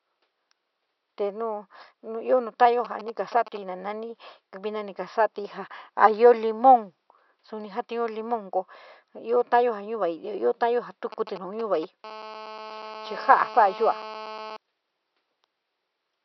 te ne, ío no taaye ío na kasatíí nananí. Vino ni ja rí íneo sun jáatingo ko jo tarayo ja. Tuvai te ío ta´ayo jo te kutíí ñu muai chi ja´a saáa yuua.